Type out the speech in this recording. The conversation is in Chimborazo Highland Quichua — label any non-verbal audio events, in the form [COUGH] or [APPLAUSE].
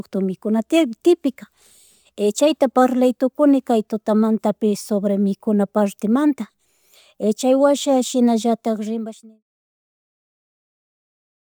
shukta mikunatian, tipica [NOISE] [HESITATION] chayta parlaytukini kay tutamantapi, sobre mikunapartemanta [NOISE] chay washa shinallatak rimash nini ñukanchik kay llakta uku verdurasmanta